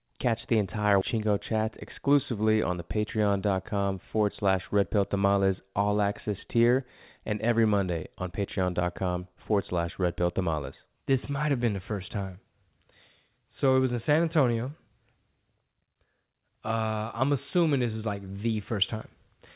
Catch the entire Chingo chat exclusively on the patreon.com forward slash red tamales all access tier and every Monday on patreon.com forward slash red tamales. This might have been the first time. So it was in San Antonio. Uh, I'm assuming this is like the first time.